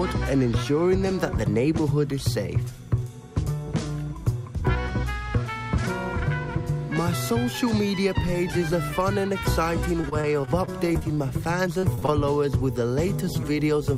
and ensuring them that the neighborhood is safe. My social media page is a fun and exciting way of updating my fans and followers with the latest videos and